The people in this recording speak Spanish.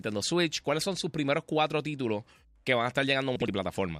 Nintendo Switch, cuáles son sus primeros cuatro títulos que van a estar llegando a multiplataforma.